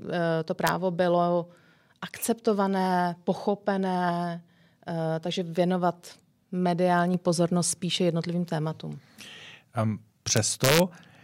to právo bylo akceptované, pochopené, eh, takže věnovat mediální pozornost spíše jednotlivým tématům. Přesto